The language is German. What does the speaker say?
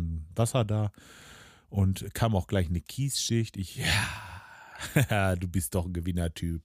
dann Wasser da und kam auch gleich eine Kiesschicht. Ich, ja, du bist doch ein Gewinnertyp,